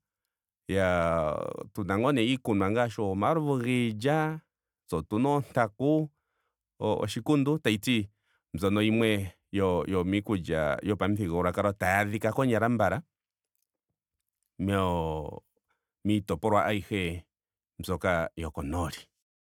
Iyaa tuna wo iikunwa ngaashi omalovu giilya. tse otuna oontaku. oshikundu. tashiti mbyono yimwe yomiikulya yopamuthigululwakalo tayi adhika konyala ambala mo- miitopolwaayihe mbyoka yokonooli.